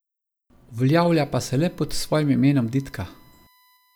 Uveljavlja pa se le pod svojim imenom Ditka.